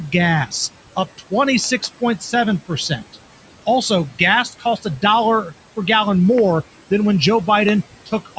gas up 26.7%. Also, gas cost a dollar per gallon more than when Joe Biden took